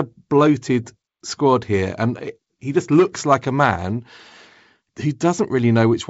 a bloated squad here, and it, he just looks like a man who doesn't really know which